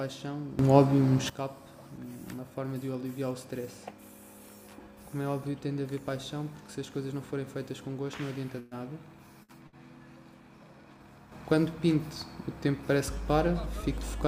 paixão, um hobby, um escape, uma forma de eu aliviar o stress. Como é óbvio, tem de haver paixão, porque se as coisas não forem feitas com gosto, não adianta de nada. Quando pinto, o tempo parece que para, fico focado naquilo